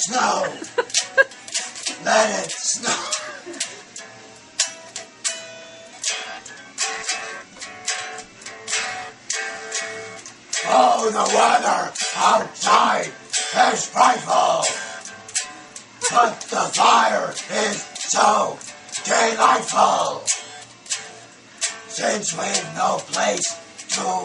snow. let it snow. Oh, the weather outside is rifle. But the fire is so delightful. Since we've no place to